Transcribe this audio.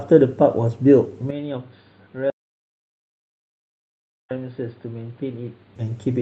after the park was built many relatives premises to maintain it and keep